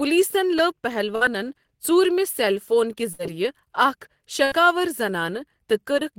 پولیسَن لٔب پہلوانن ژوٗرمہِ سیٚل فون کہِ ذٔریعہٕ اکھ شکاوار زنانہٕ تہٕ کٔرٕکھ